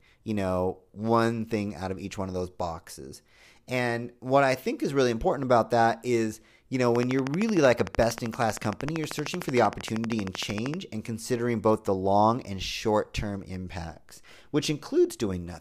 you know, one thing out of each one of those boxes. And what I think is really important about that is, you know, when you're really like a best in class company, you're searching for the opportunity and change and considering both the long and short term impacts, which includes doing